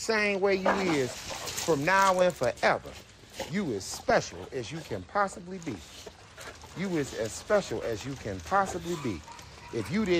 same way you is from now and forever, you is special as you can possibly be. You is as special as you can possibly be. If you